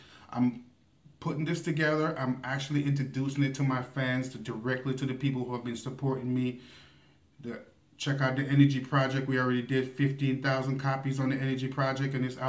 I'm putting this together. I'm actually introducing it to my fans, to directly to the people who have been supporting me. The check out the energy project we already did 15000 copies on the energy project and it's